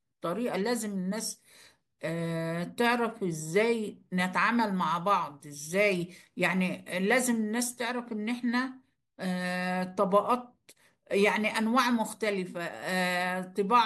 طريقة لازم الناس آه، تعرف ازاي نتعامل مع بعض ازاي يعني لازم الناس تعرف ان احنا آه، طبقات يعني انواع مختلفة آه، طباع